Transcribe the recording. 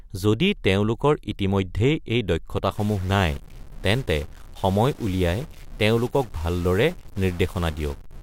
যদি তেওঁলোকৰ ইতিমধ্যেই এই দক্ষতাসমূহ নাই, তেন্তে সময় উলিয়াই তেওঁলোকক ভালদৰে নিৰ্দেশনা দিয়ক।